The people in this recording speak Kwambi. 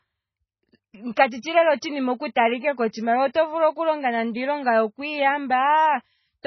katshitshi lela otshinima oku tala ike kotshimaliwa, oto vulu okulonga nande iilonga yokwiiyamba,